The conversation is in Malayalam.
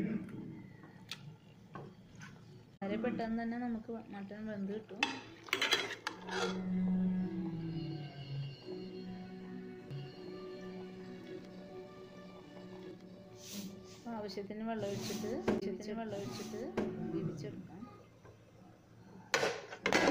വളരെ പെട്ടെന്ന് തന്നെ നമുക്ക് മട്ടൻ വെന്ത് കിട്ടും ആവശ്യത്തിന് വെള്ളം ഒഴിച്ചിട്ട് വേവിച്ചെടുക്കാം